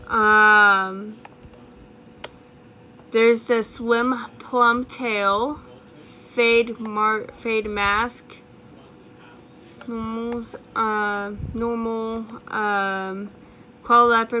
um, there's the swim plum tail, fade mar fade mask, normals, uh, normal, um, koala leopard